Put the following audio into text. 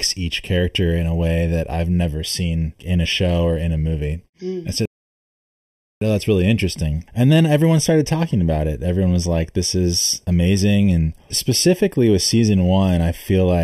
each character in a way that I've never seen in a show or in a movie. Mm. I said, Oh, that's really interesting. And then everyone started talking about it. Everyone was like, This is amazing. And specifically with season one, I feel